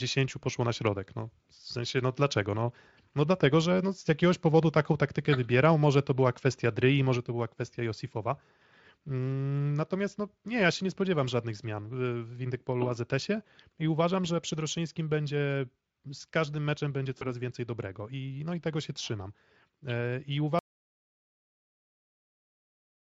110 poszło na środek? No w sensie, no dlaczego? No, no dlatego, że no, z jakiegoś powodu taką taktykę wybierał. Może to była kwestia Dryi, może to była kwestia Josifowa. Mm, natomiast no, nie, ja się nie spodziewam żadnych zmian w Indykpolu AZS-ie i uważam, że przy Droszyńskim będzie z każdym meczem będzie coraz więcej dobrego i no i tego się trzymam. E, I uważam,